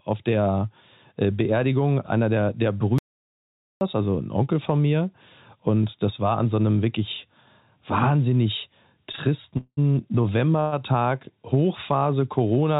auf der äh, Beerdigung einer der, der Brüder Vaters, also ein Onkel von mir. Und das war an so einem wirklich wahnsinnig tristen Novembertag, Hochphase Corona